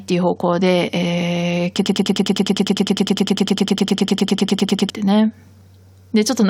ていう方向で、えー、決てねでちょっと